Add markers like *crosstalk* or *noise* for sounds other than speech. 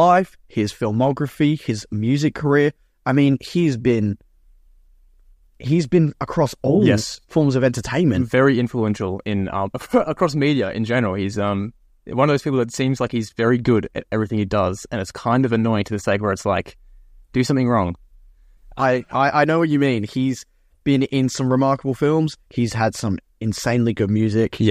life, his filmography, his music career. I mean, he's been he's been across all yes. forms of entertainment. Very influential in um, *laughs* across media in general. He's um one of those people that seems like he's very good at everything he does, and it's kind of annoying to the sake where it's like, do something wrong. I, I, I know what you mean. He's been in some remarkable films. He's had some insanely good music. Yeah.